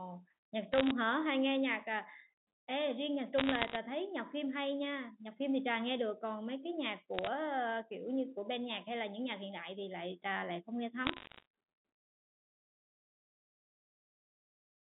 nhạc Trung hả? Hay nghe nhạc à? Ê, riêng nhạc Trung là Trà thấy nhạc phim hay nha. Nhạc phim thì Trà nghe được, còn mấy cái nhạc của ờ, kiểu như của ban nhạc hay là những nhạc hiện đại thì lại Trà lại không nghe thấm.